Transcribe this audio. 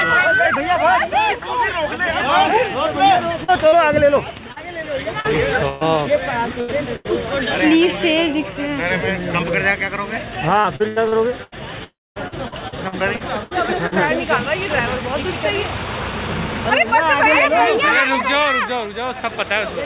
चलो आगे ले लो प्लीज क्या करोगे हाँ फिर क्या करोगे अरे रुक जाओ रुक जाओ रुक जाओ सब पता है उसको